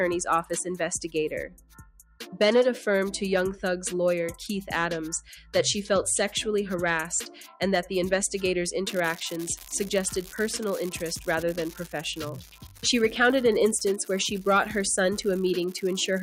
Attorney's Office investigator. Bennett affirmed to Young Thug's lawyer, Keith Adams, that she felt sexually harassed and that the investigator's interactions suggested personal interest rather than professional. She recounted an instance where she brought her son to a meeting to ensure